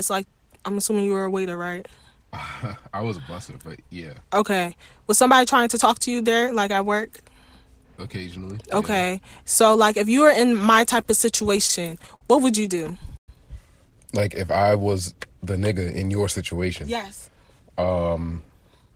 like, I'm assuming you were a waiter, right? I was a busser, but yeah. Okay, was somebody trying to talk to you there, like at work? Occasionally. Okay, yeah. so like if you were in my type of situation, what would you do? Like if I was the nigga in your situation. Yes. Um,